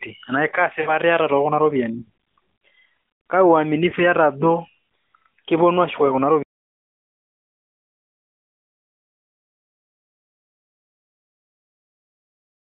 kaa sipata iata te kuna ropiyiani kaa uaminifu aiata ajo kepuo ashuku kuna ropiyiani,